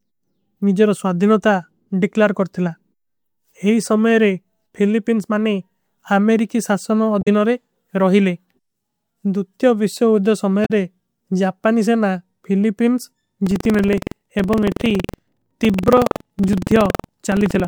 ମିଝେ ରୋ ସ୍ଵାଧିନତା ଡିକଲାର କର ଥେଲା ହୀ। ସମଯରେ ଫିଲିପିନ୍ସ ମାନେ ଅମେରିକୀ ସାସନୋଂ ଅଧିନରେ ରହିଲେ ଦୁତ୍ଯୋ। ଵିଶ୍ଯୋ ଉଧ୍ଯୋ ସମଯରେ ଜାପାନୀ ସେନା ଫିଲିପିନ୍ସ। ଜିତିନଲେ ଏବଂଗ ଏଠୀ ତିବ୍ରୋ ଜୁଧ୍ଯୋ ଚାଲୀ ଥେଲା।